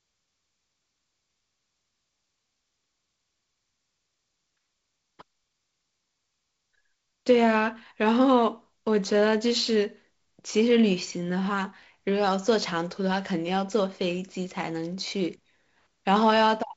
对呀，然后我觉得就是，其实旅行的话，如果要坐长途的话，肯定要坐飞机才能去，然后要倒